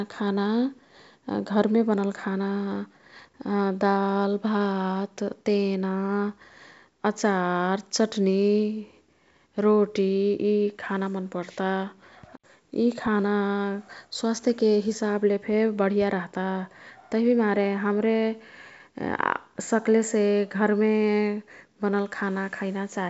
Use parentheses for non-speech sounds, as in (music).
खाना घरमे बनल खाना (hesitation) दाल, भात, तेना, अचार, चट्नी, रोटी। यी खाना मन् पर्ता। यी खाना स्वास्थ्यके हिसाबलेफे बढिया रह्ता। तभिमारे हाम्रे (hesitation) सक्लेसे घरमे बनल खाना खैना